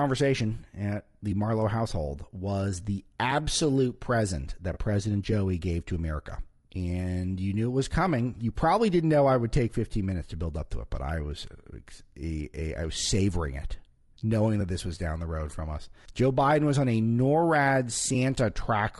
conversation at the Marlow household was the absolute present that President Joey gave to America and you knew it was coming. You probably didn't know I would take 15 minutes to build up to it, but I was I was savoring it, knowing that this was down the road from us. Joe Biden was on a NORAD Santa Tracker